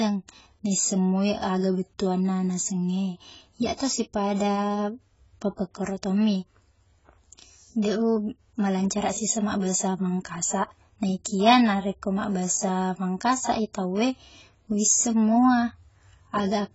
naisseng moi aga bettuanna nasengnge. Iyaq to sippada pappakkoro tong mi. Deq u malancaraq siseng mabbahasa Mangkasaq, naikia narekko mabbahasa Mangkasaq i tauwe, wisseng moa, aga